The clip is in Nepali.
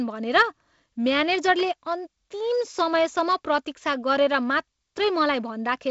भनेर म्यानेजरले अन्तिम समयसम्म प्रतीक्षा गरेर मात्रै मलाई भन्दाखेरि